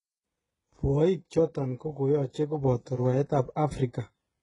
Rwoik choton kokoyoche koboto rwaet tab Afrika